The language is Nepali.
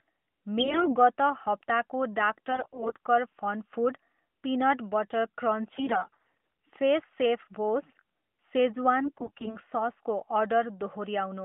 मेरो गत हप्ताको doctor Oetker FunFoods peanut butter crunchy र फेस सेफबोस सेज्वान कुकिङ ससको अर्डर दोहोऱ्याउनुहोस्।